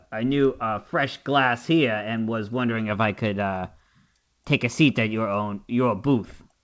a new uh, fresh glass here, and was wondering if I could uh, take a seat at your own your booth.